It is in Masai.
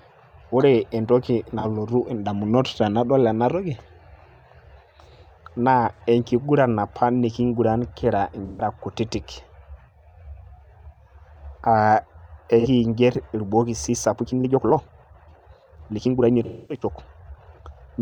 Ore entoki nalotu indamunot tenadol enatoki, naa enkiguran apa nikiguran kira inkera kutitik. Ah ekiger irbokisi sapukin lijo kulo, likiguranie